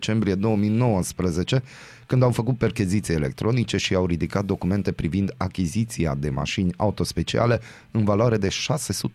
decembrie 2019, când au făcut percheziții electronice și au ridicat documente privind achiziția de mașini autospeciale în valoare de 600